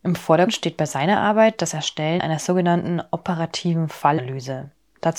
Im Vordergrund steht bei seiner Arbeit das Erstellen einer sogenannten operativen Fallanalyse. Dazu